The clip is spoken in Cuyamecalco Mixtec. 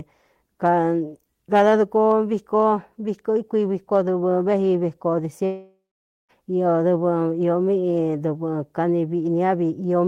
kada duko viko viko íkui viko dɨvɨ véꞌiviko disiembre i dɨvɨ īō míꞌi dɨvɨ kani viꞌi nī ñ īō